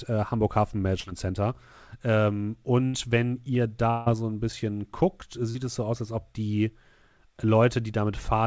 äh, Hamburg Hafen Management Center. Ähm, und wenn ihr da so ein bisschen guckt, sieht es so aus, als ob die Leute, die damit fahren,